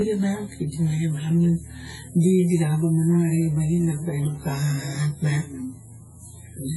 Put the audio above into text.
rixe miang mu lamun di dixa ba manong arixe baling iak ma